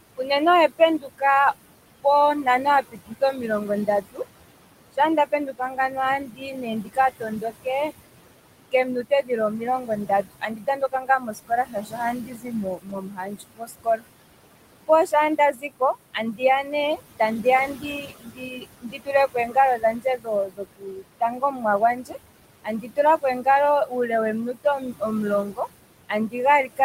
Uunene ohandi penduka pontano hapititha omilongo ndatu, shaa ndapenduka ohandi hi ne ndika tondoke, andi tondoka ngaa mosikola shaashi oha ndizi mo- momuhandjo gosikola, opuwo shandaziko tandi ya ne, andi andi andi ya ndi tuleko eenglo dhandje dhoku tanga omuwa gwandje, andi tulako eengalo eminute omulongo, andi galikana,